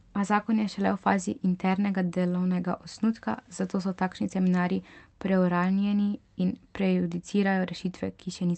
A zakon je šele v fazi internega delovnega osnutka, zato so takšni seminarji preuranjeni in prejudicirajo rešitve, ki še